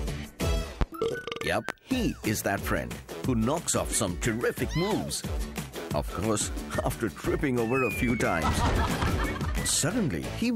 Yep, he is that friend who knocks off some terrific moves. Of course, after tripping over a few times. Suddenly, he